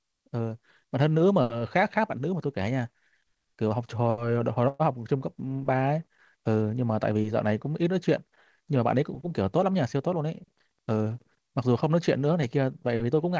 ừ. bạn thân nữ mà khác khác bạn nữ mà tôi kể nha kiểu học hồi hồi trung cấp 3 ấy ừ. nhưng mà tại vì dạo này cũng ít nói chuyện nhưng mà bạn ấy cũng, cũng kiểu tốt lắm nha siêu tốt luôn ấy ừ. mặc dù không nói chuyện nữa này kia vậy vì tôi cũng ngại